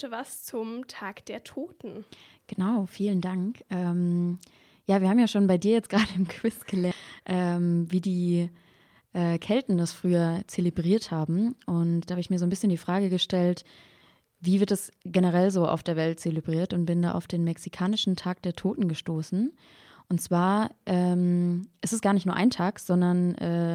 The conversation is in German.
was zum Tag der Toten. Genau, vielen Dank. Ähm, ja, wir haben ja schon bei dir jetzt gerade im Quiz gelernt, ähm, wie die äh, Kelten das früher zelebriert haben. Und da habe ich mir so ein bisschen die Frage gestellt, wie wird das generell so auf der Welt zelebriert und bin da auf den mexikanischen Tag der Toten gestoßen. Und zwar ähm, es ist es gar nicht nur ein Tag, sondern ähm,